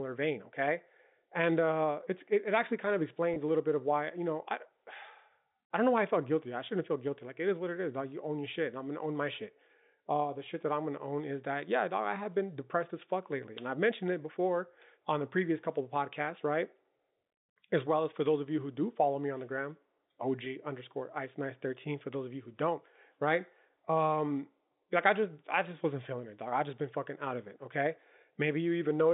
vein, okay? And uh, it's it, it actually kind of explains a little bit of why you know I, I don't know why I felt guilty. I shouldn't feel guilty. Like it is what it is, dog. You own your shit, and I'm gonna own my shit uh, the shit that I'm gonna own is that, yeah, dog, I have been depressed as fuck lately. And I've mentioned it before on the previous couple of podcasts, right? As well as for those of you who do follow me on the gram, OG underscore ice nice 13, for those of you who don't, right? Um, like I just I just wasn't feeling it, dog. I just been fucking out of it, okay? Maybe you even